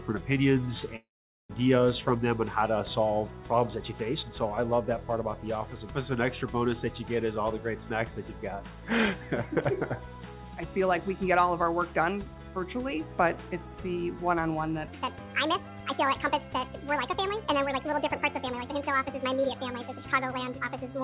different opinions and ideas from them on how to solve problems that you face. And so I love that part about the office. plus, an extra bonus that you get is all the great snacks that you've got. I feel like we can get all of our work done virtually, but it's the one on one that, that I miss. I feel at Compass that we're like a family, and then we're like little different parts of family. Like the Hinsdale office is my immediate family, the, the Chicagoland office is more of my